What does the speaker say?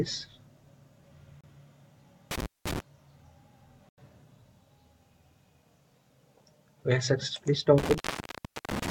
this. We have successfully stopped